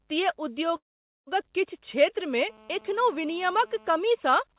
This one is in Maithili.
वित्तीय उद्योगक किछु क्षेत्रमे एखनहु विनियमक कमीसँ